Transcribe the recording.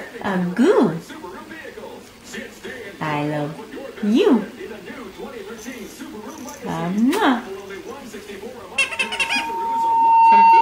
A goo. I love you. A mwah. Sophie?